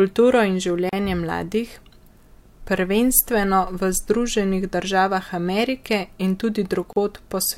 kulturo in življenje mladih, prvenstveno v Združenih državah Amerike in tudi drugod po